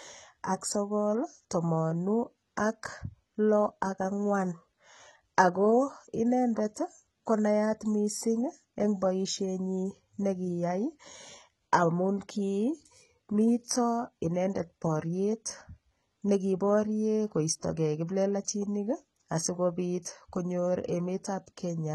ak sogol tomonu ak loo ak ang'wan ako inendet konayat mising' eng' boishenyi nekiyai amun kimito inendet boriet nekiborie koistogei kiplelachinik asikobit konyor emetab Kenya